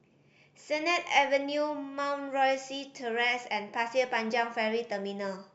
Sennett Avenue Mount Rosie Terrace and Pasir Panjang Ferry Terminal